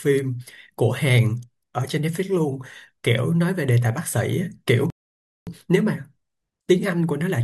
phim của Hàn ở trên Netflix luôn, kiểu nói về đề tài bác sĩ á, kiểu nếu mà tiếng Anh của nó là